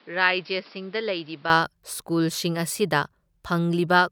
ꯔꯥꯏꯖ꯭ꯌꯁꯤꯡꯗ ꯂꯩꯔꯤꯕ ꯁ꯭ꯀꯨꯜꯁꯤꯡ ꯑꯁꯤꯗ ꯐꯪꯂꯤꯕ